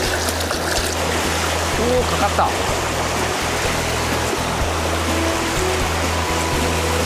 到。